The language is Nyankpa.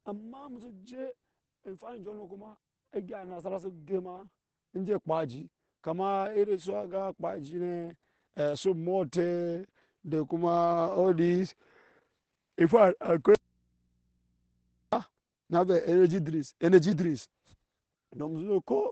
amma emu so je enga waa anjɔɔnɔ kuma egya anasara sa gema enje kpaa aji kama iri su aga ekpaa ajine su molte da kuma all this infact akwa efwa na vɛɛ energy drinks-energy drinks to emu so ko